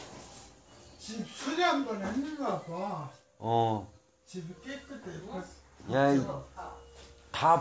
집 수리 한번 했는가 봐. 어. 집 깨끗해. 야,